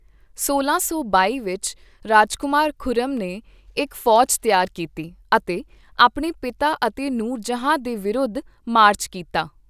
ਸੋਲਾਂ ਸੌ ਬਾਈ ਵਿੱਚ ਰਾਜਕੁਮਾਰ ਖੁਰਮ ਨੇ ਇੱਕ ਫੌਜ ਤਿਆਰ ਕੀਤੀ ਅਤੇ ਆਪਣੇ ਪਿਤਾ ਅਤੇ ਨੂਰਜਹਾਂ ਦੇ ਵਿਰੁੱਧ ਮਾਰਚ ਕੀਤਾ।